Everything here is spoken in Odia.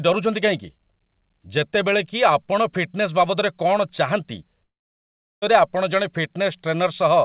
ଡରୁଛନ୍ତି କାହିଁକି, ଯେତେବେଳେ କି ଆପଣ ଫିଟନେସ୍ ବାବଦରେ କ'ଣ ଚାହାଁନ୍ତି, ବିଷୟରେ ଆପଣ ଜଣେ ଫିଟନେସ୍ ଟ୍ରେନର ସହ